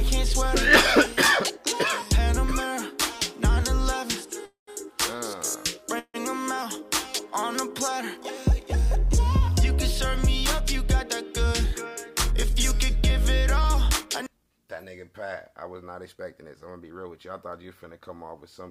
can't swear to Panamera, 911. Uh. Bring them out on a platter. You can serve me up, you got that good. If you could give it all. that nigga Pat, I was not expecting this. I'm gonna be real with you. I thought you were finna come off with some